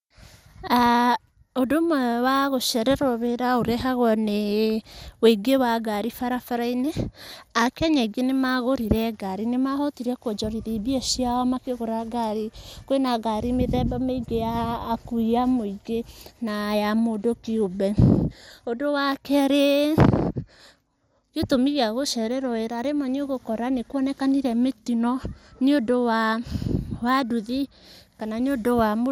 aah Ũndũ ũmwe wa gũcererwo wĩra ũrehagwo nĩ ũingĩ wa ngari barabara-inĩ. Akenya aingĩ nĩ magũrire ngari, nĩ mahotire kwonjĩrithia mbia ciao makĩgũra ngari. Kwĩ na ngari mĩthemba mĩingĩ ya akui a mũingĩ na ya mũndũ kĩũmbe. Ũndũ wa kerĩ, gĩtũmi gĩa gũcererwo wĩra, rĩmwe nĩ ũgũkora nĩ kwonekanire mĩtino nĩ ũndũ wa nduthi kana nĩ ũndũ wa